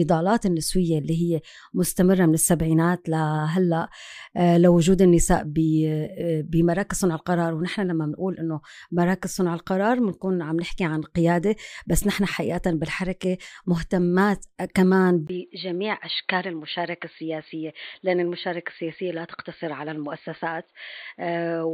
النضالات النسوية اللي هي مستمرة من السبعينات لهلا آه، لوجود النساء آه، بمراكز صنع القرار ونحن لما بنقول إنه مراكز صنع القرار بنكون عم نحكي عن قيادة بس نحن حقيقة بالحركة مهتمات كمان بجميع أشكال المشاركة السياسية لأن المشاركة السياسية لا تقتصر على المؤسسات